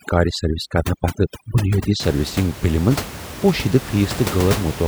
كارِ سروس کرنہٕ پتہٕ بنیٲدی سروسنگ بلہِ منٛز پوشیدہ فیس تہٕ غٲر متوقع